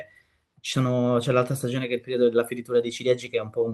ci sono- c'è l'altra stagione che è il periodo della fioritura dei ciliegi, che è un po' un